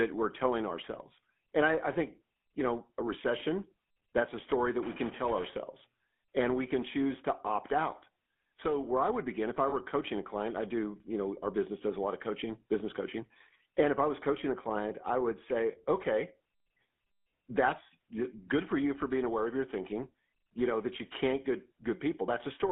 that we're telling ourselves. And I, I think, you know, a recession, that's a story that we can tell ourselves and we can choose to opt out. So where I would begin, if I were coaching a client, I do, you know, our business does a lot of coaching, business coaching. And if I was coaching a client, I would say, okay, that's good for you for being aware of your thinking, you know, that you can't good, good people. That's a story,